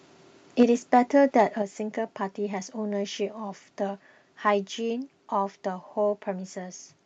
it is better that a single party has ownership of the hygiene of the whole premise